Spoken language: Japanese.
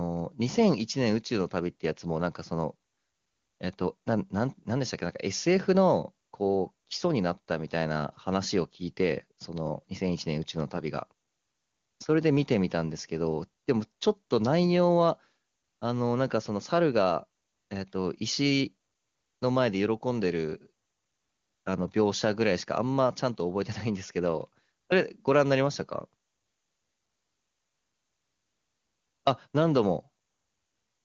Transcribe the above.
の、2001年宇宙の旅ってやつも、なんかその、えっと、なん、なん、なんでしたっけ、なんか SF の、こう、基礎になったみたいな話を聞いて、その2001年宇宙の旅が。それで見てみたんですけど、でもちょっと内容は、あの、なんかその猿が、えっと、石の前で喜んでる、あの、描写ぐらいしかあんまちゃんと覚えてないんですけど、あれ、ご覧になりましたかあ、何度も。